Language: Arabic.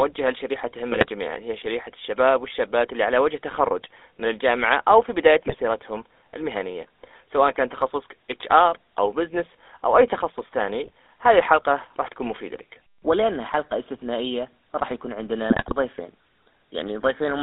موجهة لشريحة تهمنا جميعا، هي شريحة الشباب والشابات اللي على وجه تخرج من الجامعة أو في بداية مسيرتهم المهنية. سواء كان تخصصك اتش ار أو بزنس أو أي تخصص ثاني، هذه الحلقة راح تكون مفيدة لك. ولأنها حلقة استثنائية، راح يكون عندنا ضيفين. يعني ضيفين هما